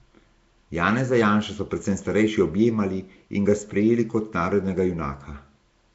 Janeza Janšo so predvsem starejši objemali in ga sprejeli kot narodnega junaka.